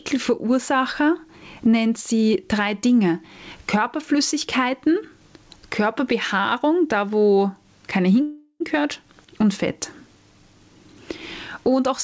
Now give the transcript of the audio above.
Hauptekelverursacher nennt sie drei Dinge. Körperflüssigkeiten, Körperbehaarung, da wo keine hingehört und fett. Und auch